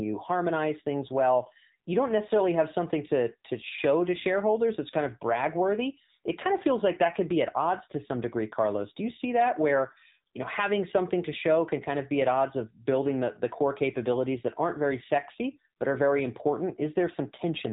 you harmonize things well, you don't necessarily have something to to show to shareholders. It's kind of brag worthy. It kind of feels like that could be at odds to some degree, Carlos. Do you see that where you know having something to show can kind of be at odds of building the, the core capabilities that aren't very sexy but are very important? Is there some tension